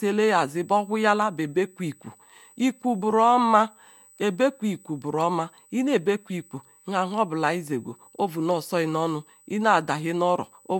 eleyasi wah wiyala beh ebeku ikwu ikwu buroma ebeku ikwu ikwu booo-oma iyene ebekwu ikwu nhe obula izeggwu ovu noh osoi noh nu inada hie nu oro